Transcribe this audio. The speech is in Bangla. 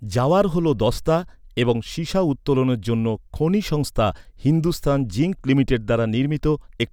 জাওয়ার হল দস্তা এবং সীসা উত্তোলনের জন্য খনি সংস্থা হিন্দুস্তান জিঙ্ক লিমিটেড দ্বারা নির্মিত একটি